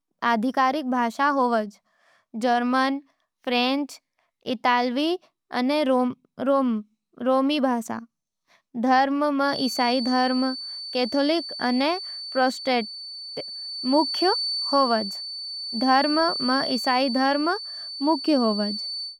आधिकारिक भाषावां होवे—जर्मन, फ्रेंच, इतालवी अने रोम। धर्म में ईसाई धर्म कैथोलिक अने प्रोटेस्टेंट मुख्य होवे। धर्म माँ इस्साई धर्म मुख्य होवज।